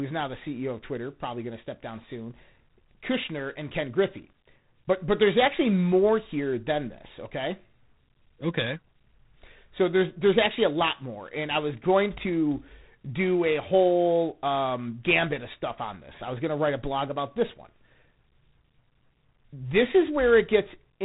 is now the CEO of Twitter, probably going to step down soon, Kushner, and Ken Griffin. But, but there's actually more here than this, okay? Okay. So there's there's actually a lot more, and I was going to do a whole um, gambit of stuff on this. I was going to write a blog about this one. This is where it gets